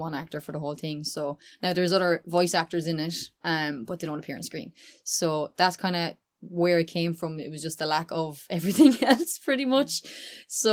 one actor for the whole thing. So now there's other voice actors in it, um, but they don't appear on screen. So that's kind of where it came from. It was just the lack of everything else, pretty much. So